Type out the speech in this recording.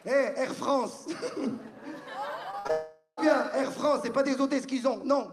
Hé, eh, Air France bien, Air France, c'est pas des hôtesses qu'ils ont. Non,